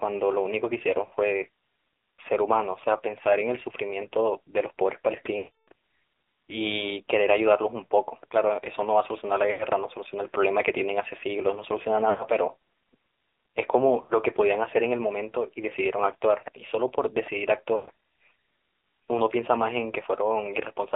cuando lo único que hicieron fue ser humano, o sea, pensar en el sufrimiento de los pobres palestinos y querer ayudarlos un poco. Claro, eso no va a solucionar la guerra, no soluciona el problema que tienen hace siglos, no soluciona nada, pero es como lo que podían hacer en el momento y decidieron actuar. Y solo por decidir actuar uno piensa más en que fueron irresponsables